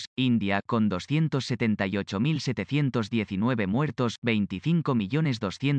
India, con 278.719 muertos,